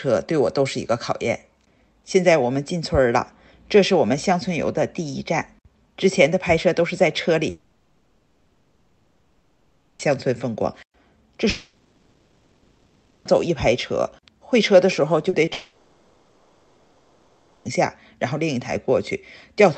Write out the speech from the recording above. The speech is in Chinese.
车对我都是一个考验。现在我们进村了，这是我们乡村游的第一站。之前的拍摄都是在车里乡村风光。这走一排车。会车的时候就得找下，然后另一台过去掉